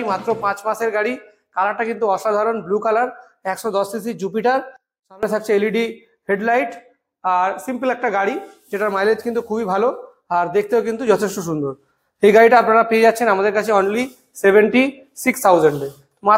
মাত্র পাঁচ মাসের গাড়ি কালারটা কিন্তু অসাধারণ ব্লু কালার একশো দশ সিসি জুপিটার সামনে থাকছে এলইডি হেডলাইট আর সিম্পল একটা গাড়ি যেটার মাইলেজ কিন্তু খুবই ভালো আর দেখতেও কিন্তু যথেষ্ট সুন্দর এই গাড়িটা আপনারা পেয়ে যাচ্ছেন আমাদের কাছে অনলি সেভেন্টি সিক্স থাউজেন্ডে